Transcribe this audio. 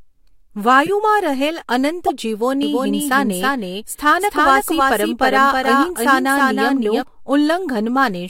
વાયુમાં રહેલ અનંત જીવોની હિંસાને સ્થાનકવાસી પરંપરા અહિંસાના નિયમનું ઉલ્લંઘન માને